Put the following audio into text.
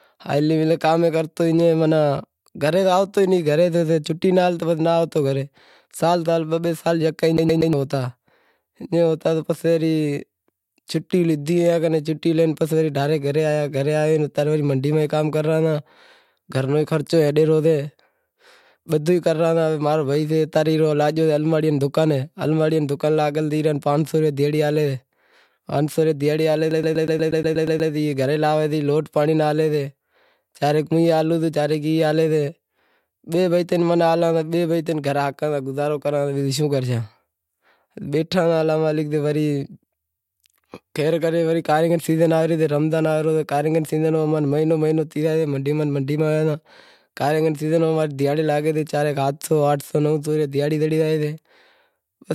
آئل ری مل تی کام کرتو پسے گھرے آوتو ئی ناں، چھوٹی ناں ہوتی تو گھراے ناں ہالتو، سال سال بئے بئے سال ایئں ہوتو۔ ایئں ہوتا تو پسے چھوٹی لیدہی، چھوٹی لے پسے ڈاریک گھرے آیا، گھرے آئے منڈی میں کام کرے رہاں تا۔ گھر رو بھی خرچو ہالے رہیو سےبدہو ئی کرے رہاں تا، ماں رو بھائی سے دکان ماتھے لاگی رہیو سے پانس سو روپیا دہاڑی ہالے تی ، دہاڑی ہالے تی گھرے آوے بئے بئے ترن مہیناں ہالاں تا، بئے بئے ترن ترن گھر ہاکاں تا گزارو کراں تا شوں کرشاںبیٹھا آں الا مالک سے وری کاڑینگاں ری سیزن آوے ری، رمضان آوے رو کاڑینگ ری سیزن میں امیں مہینو مہینو تھی زائے ای ماناں منڈی میں آواں تا کاڑینگاں ری سیزن میں دہاڑی لاگے تی، سات سو آٹھ سو نو سو دہاڑی زڑی زائے تی،